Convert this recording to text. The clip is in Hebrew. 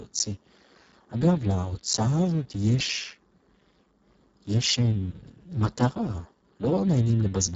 להוציא. אגב, להוצאה הזאת יש, יש אה, מטרה. לא נהנים לבזבז